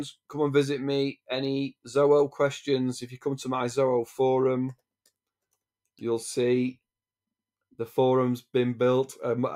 Come and visit me. Any Zoho questions? If you come to my Zoho forum, you'll see the forum's been built um,